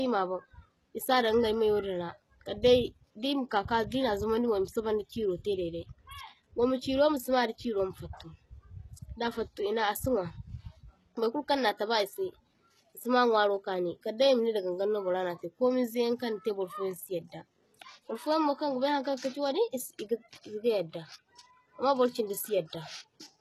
e mabaŋ e sadan ingay mayodinra kadday di ma ka ka dima zumaŋdi mo e ma sabaŋda chi’ro tai daiday, gwamma chiro masima da chi’ro ma fattu da fattu e nai a si nwa, baykulu kaŋna taba e si e si ma nwaro kani kadday e manai dagaŋganno burra natai komin zaiyaŋ kannitai burfoyaŋ si yarda, burfoyanmo kangabai hankaŋ kachi wadin e si e ga yarda amma burchindi si yarda